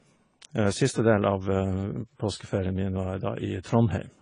Siste del av påskeferien min var jeg da i Trondheim.